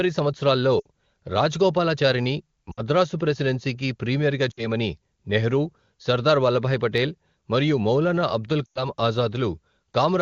సంవత్సరాల్లో, రాజగోపాలాచారిని మద్రాసు ప్రెసిడెన్సీకి ప్రీమియర్గా చేయమని నెహ్రూ, సర్దార్ వల్లభాయ్ పటేల్ మరియు మౌలానా అబుల్ ఆజాద్లు